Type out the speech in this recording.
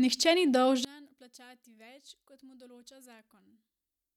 Nihče ni dolžan plačati več, kot mu določa zakon.